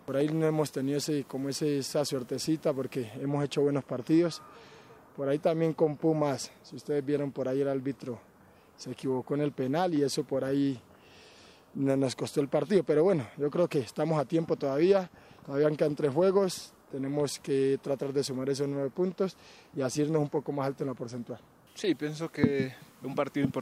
Por ahí no hemos tenido ese, como esa suertecita porque hemos hecho buenos partidos, por ahí también con Pumas, si ustedes vieron por ahí el árbitro se equivocó en el penal y eso por ahí nos costó el partido, pero bueno, yo creo que estamos a tiempo todavía, todavía quedan tres juegos, tenemos que tratar de sumar esos nueve puntos y así un poco más alto en la porcentual. Sí, pienso que es un partido